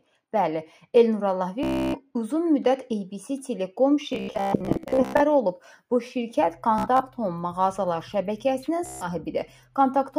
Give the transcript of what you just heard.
Bəli, Elnur Allahverdiyev uzun müddət ABC Telekom şirkətinin rəhbəri olub. Bu şirkət Kontakt Home mağazalar şəbəkəsinin sahibidir. Kontakt